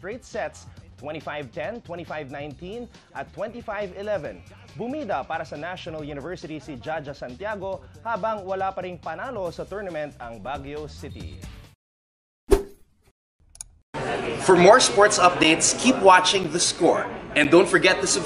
straight sets 25-10, 25-19 at 25-11. Bumida para sa National University si Jaja Santiago habang wala pa ring panalo sa tournament ang Baguio City. For more sports updates, keep watching The Score and don't forget to